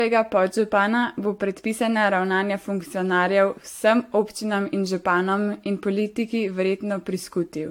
podžupana bo predpisana ravnanja funkcionarjev vsem občinam in županom in politiki verjetno priskutil.